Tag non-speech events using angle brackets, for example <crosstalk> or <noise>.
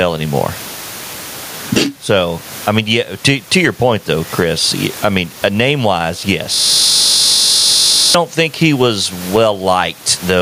anymore. <coughs> so, I mean, yeah. To to your point, though, Chris. I mean, uh, name wise, yes. don't think he was well liked